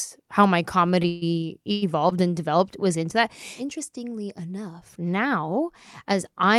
how my comedy evolved and developed was into that interestingly enough now as i'm